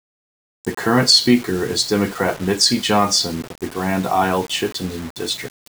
The current Speaker is Democrat Mitzi Johnson of the Grand Isle-Chittenden District.